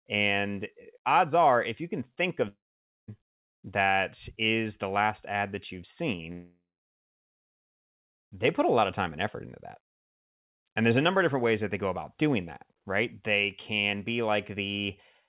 And eh, odds are, if you can think of that is the last ad that you've seen, they put a lot of time and effort into that. And there's a number of different ways that they go about doing that right? They can be like the